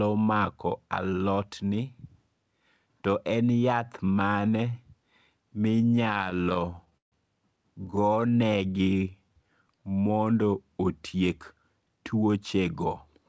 mako alotni to en yath mane minyalo gonegi mondo otiek twochego,